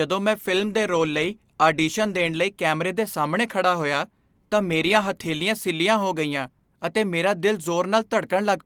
ਜਦੋਂ ਮੈਂ ਫ਼ਿਲਮ ਦੇ ਰੋਲ ਲਈ ਆਡੀਸ਼ਨ ਦੇਣ ਲਈ ਕੈਮਰੇ ਦੇ ਸਾਹਮਣੇ ਖੜ੍ਹਾ ਹੋਇਆ ਤਾਂ ਮੇਰੀਆਂ ਹਥੇਲੀਆਂ ਸਿੱਲ੍ਹਿਆ ਹੋ ਗਈਆਂ ਅਤੇ ਮੇਰਾ ਦਿਲ ਜ਼ੋਰ ਨਾਲ ਧੜਕਣ ਲੱਗ